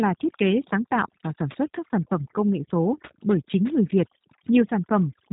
là thiết kế, sáng tạo và sản xuất các sản phẩm công nghệ số bởi chính người Việt. Nhiều sản phẩm